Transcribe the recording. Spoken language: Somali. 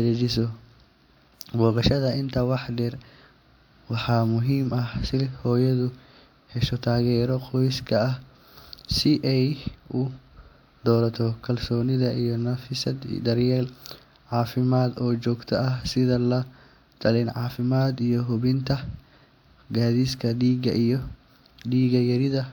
Boqoshadha inta wax deer waxa muhim ah sidha hoyadha hesho taagero qoyska ah si ay udorata kalsonidha nafisada daryeelka caafimaad oo jogta ah sidha la dareen cafimaad iyo hubinta kadhiska dhiiga iyo dhiiga yaridha